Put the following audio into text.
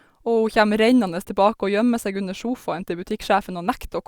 Og hun kjem rennende tilbake og gjemmer seg under sofaen til butikksjefen og nekter å